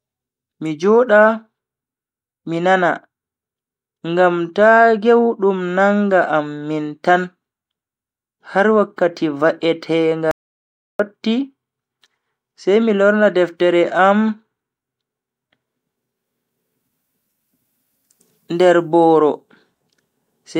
mido joda mi nana ngam ta gewdum nanga am mintan har wakkiti va'etenga yotti sai mi lorna deftere am nder boro